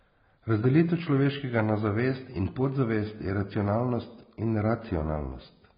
Razdelitev človeškega na zavest in podzavest, iracionalnost in racionalnost.